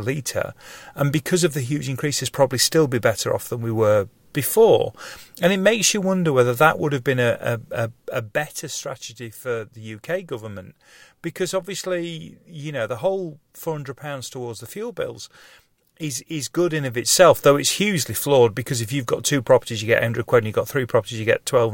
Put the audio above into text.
litre, and because of the huge increases, probably still be better off than we were before. And it makes you wonder whether that would have been a, a, a, better strategy for the UK government because obviously, you know, the whole £400 towards the fuel bills is is good in of itself, though it's hugely flawed because if you've got two properties, you get 100 quid, and you've got three properties, you get 1200,